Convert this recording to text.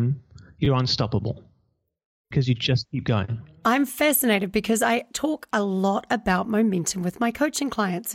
you're unstoppable because you just keep going. I'm fascinated because I talk a lot about momentum with my coaching clients